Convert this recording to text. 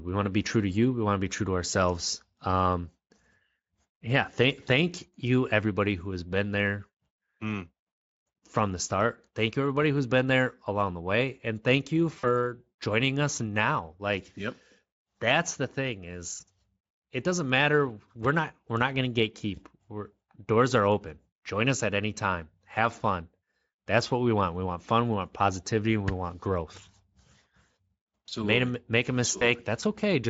We want to be true to you. We want to be true to ourselves. Um, yeah. Thank, thank you everybody who has been there. Mm from the start. Thank you everybody who's been there along the way and thank you for joining us now. Like Yep. That's the thing is it doesn't matter. We're not we're not going to gatekeep. We're, doors are open. Join us at any time. Have fun. That's what we want. We want fun, we want positivity, and we want growth. So Made a, make a mistake. Absolutely. That's okay.